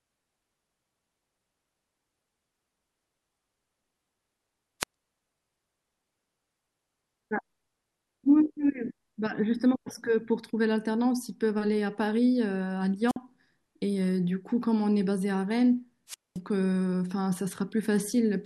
Oui, oui. oui. Bah, justement, parce que pour trouver l'alternance, ils peuvent aller à Paris, euh, à Lyon. Et euh, du coup, comme on est basé à Rennes, donc euh, enfin, ça sera plus facile